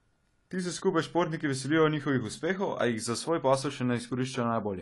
Ti se skupaj s športniki veselijo njihovih uspehov, a jih za svoj posel še ne izkoriščajo najbolje.